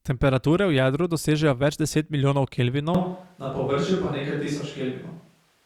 Temperature v jedru dosežejo več deset milijonov Kelvinov, na površju pa nekaj tisoč Kelvinov.